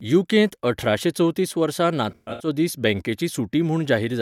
UK. त अठराशे चवतीस वर्सा नाताळांचो दीस बँकेची सुटी म्हूण जाहीर जाली.